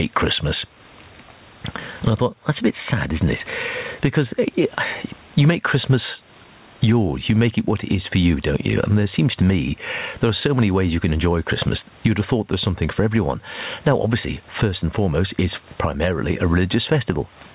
Christmas. And I thought, that's a bit sad, isn't it? Because eh, you make Christmas yours, you make it what it is for you, don't you? And there seems to me there are so many ways you can enjoy Christmas. You'd have thought there's something for everyone. Now, obviously, first and foremost, it's primarily a religious festival